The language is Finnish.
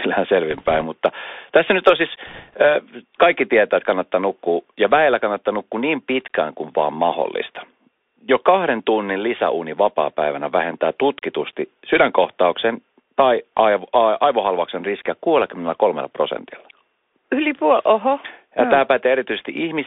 kyllähän selvinpäin, mutta tässä nyt on siis, kaikki tietää, että kannattaa nukkua ja väellä kannattaa nukkua niin pitkään kuin vaan mahdollista. Jo kahden tunnin lisäuni vapaa-päivänä vähentää tutkitusti sydänkohtauksen tai aivo, aivohalvauksen riskiä 63 prosentilla. Yli puoli, oho. Ja no. tämä pätee erityisesti ihmiseen,